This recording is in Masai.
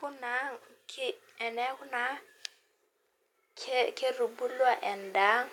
na ketubulua endaa